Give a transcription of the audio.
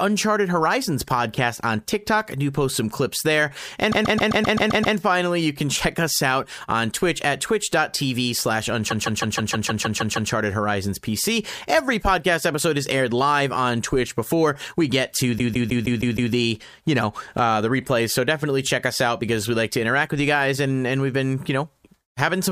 Uncharted Horizons Podcast on TikTok. I do post some clips there. And finally, you can check us out on Twitch at twitch.tv slash Uncharted Horizons PC. Every podcast episode is aired live on Twitch before we get to the, you know, uh, the replays. So definitely check us out because we like to interact with you guys and, and we've been, you know, having some